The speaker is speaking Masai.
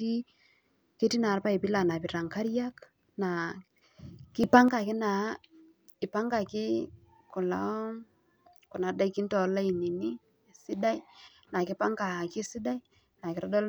olpaipi loonapita ngariak naa keipangaki naa toolkererin naa kelio naa